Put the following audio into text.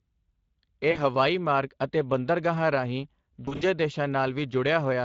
ਇਹ ਹਵਾਈ ਮਾਰਗ ਅਤੇ ਬੰਦਰਗਾਹਾਂ ਰਾਹੀਂ ਦੂਜੇ ਦੇਸ਼ਾਂ ਨਾਲ ਵੀ ਜੁੜਿਆ ਹੋਇਆ